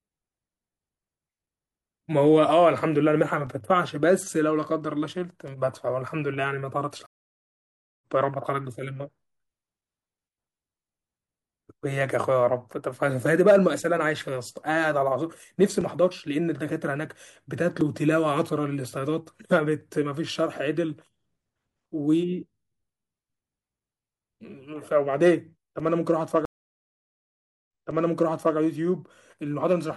ما هو اه الحمد لله انا منحة ما بدفعش بس لو لا قدر الله شلت بدفع والحمد لله يعني ما تعرضتش يا رب اتعرض بسلامه وإياك يا اخويا يا رب طب ف- فهذه بقى المأساة اللي انا عايش فيها يا اسطى قاعد على العصور نفسي ما احضرش لان الدكاتره هناك بتتلو تلاوه عطره للاستعداد ما بت- ما فيش شرح عدل و ف- وبعدين طب ما انا ممكن اروح اتفرج على يوتيوب المحاضره اللي شرحتها